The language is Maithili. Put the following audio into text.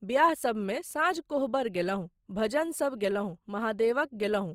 ब्याहसबमे सांझ कोहबर गेलहुँ, भजनसब गेलहुँ, महादेवक गेलहुँ।